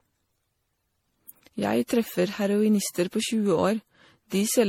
Jeg treffer heroinister på 20 år, de